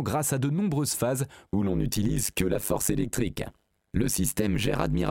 grâce à de nombreuses phases où l'on n'utilise que la force électrique. Le système gère